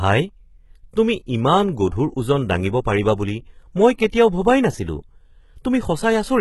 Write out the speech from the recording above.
ভাই! তুমি ইমান গধুৰ ওজন দাঙিব পাৰিবা বুলি মই কেতিয়াও ভবাই নাছিলো, তুমি সঁচাই